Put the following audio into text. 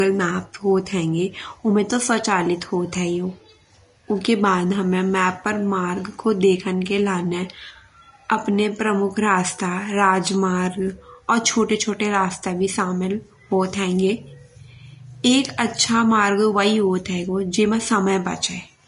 मैप होत हेंगे उमे तो स्वचालित होत ही यो। उके बाद हामें मैप पर मार्ग को देखन के लाने अपने प्रमुख रास्ता राजमार्ग और छोटे छोटे रास्ता भी शामिल होत हेंगे। एक अच्छा मार्ग वही होत हेगो जिमे समय बचे।